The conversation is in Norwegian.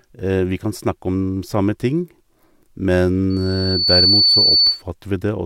Vi kan snakke om samme ting, men derimot så oppfatter vi det